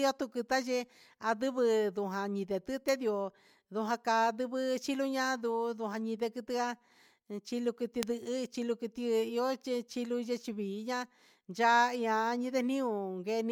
tucu tayee andivɨ tujaa ni tisehe ndioo jacaa andivɨ cha chinu a luu ndihi ha quitian chilu quiti ndihi chilu quiti sihi chilu quiti yii yaa ni na niun guee